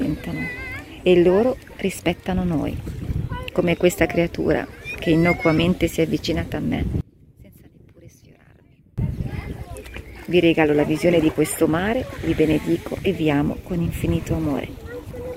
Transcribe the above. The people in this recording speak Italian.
presentano e loro rispettano noi, come questa creatura che innocuamente si è avvicinata a me senza neppure sfiorarmi. Vi regalo la visione di questo mare, vi benedico e vi amo con infinito amore.